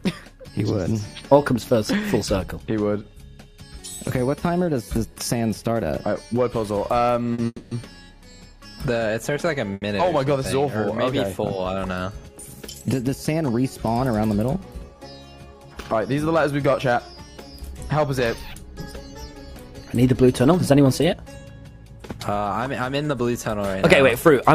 that. he would. All comes first, full circle. He would. Okay, what timer does the sand start at? Right, word puzzle. Um, the it starts like a minute. Oh my god, this is awful. Or maybe okay. full. I don't know. Does the sand respawn around the middle? All right, these are the letters we've got, chat. Help us out. I need the blue tunnel. Does anyone see it? Uh, I'm I'm in the blue tunnel right okay, now. Okay, wait, fruit. I'm